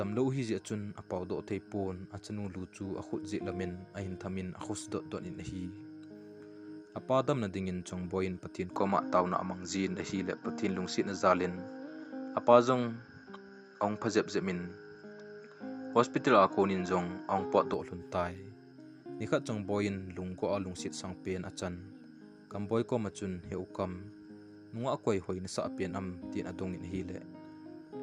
adam lo hi je chun apaw do thei pon achanu lu chu akhut je lamin ahin thamin akhus dot dot in hi apadam na dingin chong boyin boin pathin koma tauna amang zin a hi le pathin lungsi na zalin apazong ong phajep zemin hospital a konin jong ong pot do hlun tai nikhat chong boin lungko a lungsit sang pen achan kamboi ko machun he ukam nunga koi hoin sa pen am tin adong in hi le